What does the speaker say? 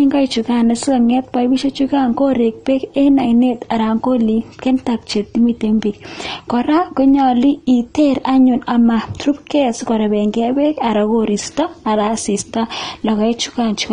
keringoik chukan is sikonget paipushek chukan koreek beek eng oinet anan ko eng kentank chemiten beek. Kora konyolu iteer anyun amarupkei sikorepenkei beek anan koristo anan asista logoechukan che